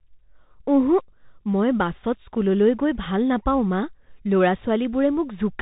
ওহোঁ! মই বাছত স্কুললৈ গৈ ভাল নাপাও মা। ল'ৰা ছোৱালীবোৰে মোক